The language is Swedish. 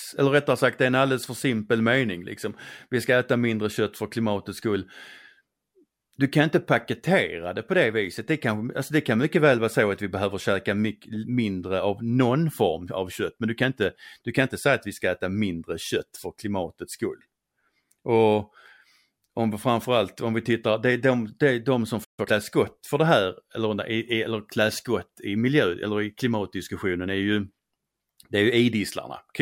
eller rättare sagt det är en alldeles för simpel mening liksom. Vi ska äta mindre kött för klimatets skull. Du kan inte paketera det på det viset. Det kan, alltså det kan mycket väl vara så att vi behöver käka mindre av någon form av kött men du kan, inte, du kan inte säga att vi ska äta mindre kött för klimatets skull. Och om vi framförallt om vi tittar, det är de, det är de som får klä skott för det här, eller, eller klä skott i miljö eller i klimatdiskussionen är ju det är ju idisslarna,